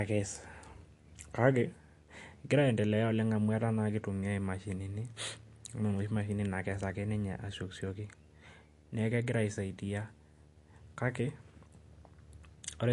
akes, kake egira aendelea oleng amu ketumi naake imashinini, anaa enoshi mashini na keirag ake ninye asiokisioki, neaku kegira aisaidia kake ore